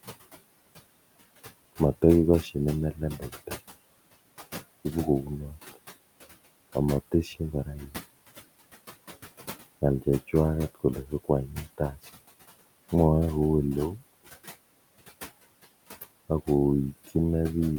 matakiteshiin inee lempeitaa mwaee kouu ole uuu ako itchiin